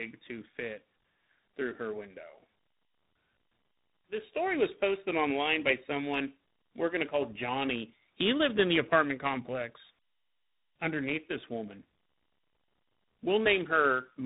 to fit through her window. This story was posted online by someone we're going to call Johnny. He lived in the apartment complex underneath this woman. We'll name her